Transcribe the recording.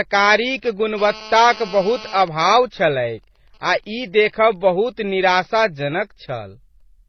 तरकारी क गुणवत्ता क बहुत अभाव छलैक आ ई देखब बहुत निराशा जनक छल।